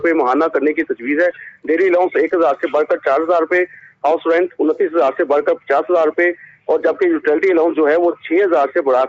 روپے ماہانہ کرنے کی تجویز ہے ڈیری الاؤنس ایک ہزار سے بڑھ کر چار ہزار روپے ہاؤس رینٹ انتیس ہزار سے بڑھ کر پچاس ہزار روپے اور جبکہ یوٹیلٹی الاؤنس جو ہے وہ چھ ہزار سے بڑھا